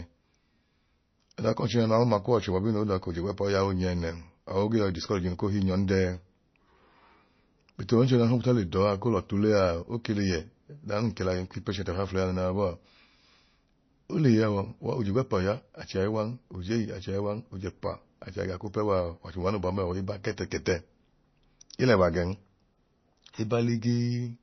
Ọdan k'ọnchọnyanu ọma koo w'ọcho bọbi nẹ odọọ k'ojigwẹpa awoo nyẹ nẹn or ogee yọi discourage iinu koo hii nyọn dẹẹ but ọnchọnyanu họbu ta le dọọ koo lọtu leaa oke le yẹ ọda ayan kẹlalẹyi kw'impatient afaafulẹyi ananaa yọbọọa. Ole yẹa wa ojigwẹpa iya achẹa iwan ojei achẹa iwan ojẹpa achẹa gaa ku pẹwa but uwa noo ba mẹa ohi ba kẹtẹ kẹtẹ elẹwa gẹn eba ligii,